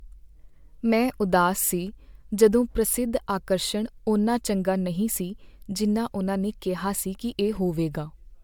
ਮੈਂ ਉਦਾਸ ਸੀ ਜਦੋਂ ਪ੍ਰਸਿੱਧ ਆਕਰਸ਼ਣ ਓਨਾ ਚੰਗਾ ਨਹੀਂ ਸੀ ਜਿੰਨਾ ਉਨ੍ਹਾਂ ਨੇ ਕਿਹਾ ਸੀ ਕੀ ਇਹ ਹੋਵੇਗਾ।